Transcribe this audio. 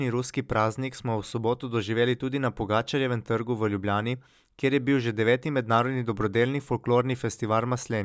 ruski praznik smo v soboto doživeli tudi na Pogačarjevem trgu v Ljubljani, kjer je bil že deveti mednarodni dobrodelni folklorni festival